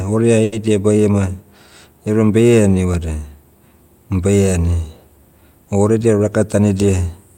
orea haidia baiema, euram beie ani vada, beie ani. O oredia rakatanidia,